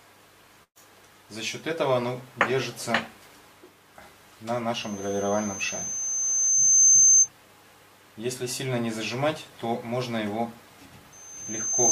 За счет этого оно держится на нашем гравировальном шаре. Если сильно не зажимать, то можно его легко вращать.